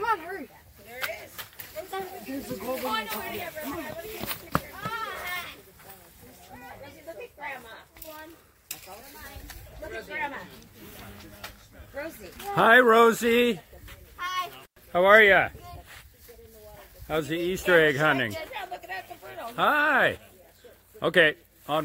golden one. Oh, I know where to get ah, Rosie. Hi, Rosie. Hi. How are you? How's the Easter egg hunting? Hi. Okay,